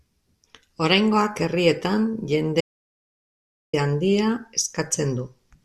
Oraingoak herrietan jendeen handia eskatzen du.